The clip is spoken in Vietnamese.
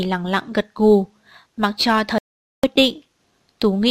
lặng lặng gật gù, mặc cho thời quyết định. Tú nghĩ